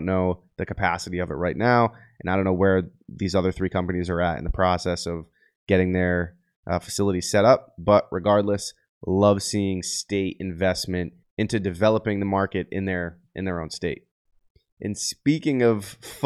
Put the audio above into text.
know the capacity of it right now, and I don't know where these other three companies are at in the process of getting their uh, facilities set up. But regardless, love seeing state investment into developing the market in their in their own state. And speaking of